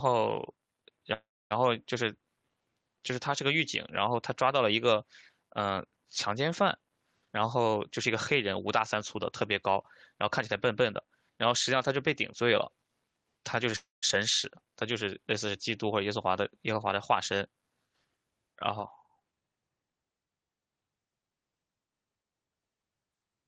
后，然后就是就是他是个狱警，然后他抓到了一个嗯、呃强奸犯，然后就是一个黑人，五大三粗的，特别高，然后看起来笨笨的，然后实际上他就被顶罪了，他就是神使，他就是类似是基督或者耶稣华的耶和华的化身。然后